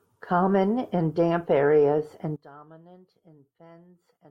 Common in damp areas and dominant in fens